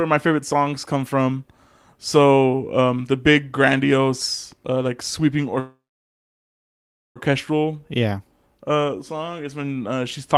my favorite songs come from. So um, the big grandiose uh, like sweeping orchestral yeah uh, song is when uh, she's